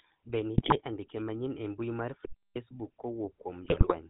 be nitie andike manyien e mbui mar facebook kowuok kuom jolweny